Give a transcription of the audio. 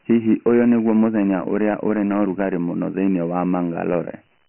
Hihi ũyũ nĩguo mũthenya ũrĩa ũrĩ na ũrugarĩ mũno thĩinĩ wa mangalore